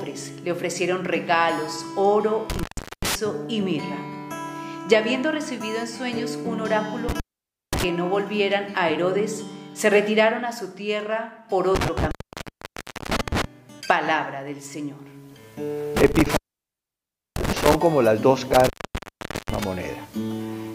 cofres, le ofrecieron regalos, oro, incienso y mirra. Y habiendo recibido en sueños un oráculo que no volvieran a Herodes, se retiraron a su tierra por Palabra del Señor. como las dos moneda.